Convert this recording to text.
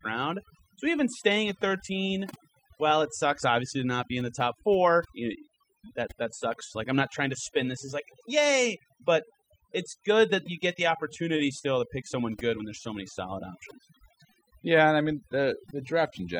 round. So even staying at 13, well, it sucks obviously to not be in the top four. You know, that that sucks. Like I'm not trying to spin this as like yay, but it's good that you get the opportunity still to pick someone good when there's so many solid options. Yeah, and I mean the the draft in